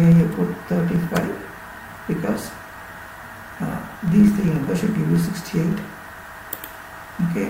Here you put 35 because uh, these three numbers should give you 68. Okay,